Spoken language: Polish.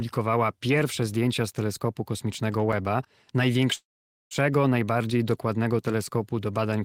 opublikowała pierwsze zdjęcia z teleskopu kosmicznego Webba, największego, najbardziej dokładnego teleskopu do badań